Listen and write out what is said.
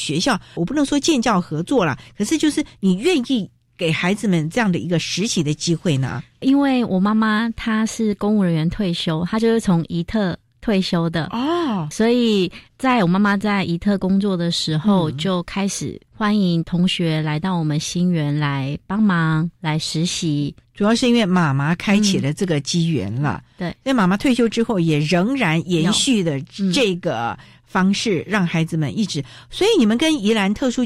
学校，我不能说建教合作了，可是就是你愿意给孩子们这样的一个实习的机会呢？因为我妈妈她是公务人员退休，她就是从宜特。退休的哦，所以在我妈妈在宜特工作的时候，就开始欢迎同学来到我们新园来帮忙来实习。主要是因为妈妈开启了这个机缘了，对。因为妈妈退休之后，也仍然延续的这个方式，让孩子们一直。所以你们跟宜兰特殊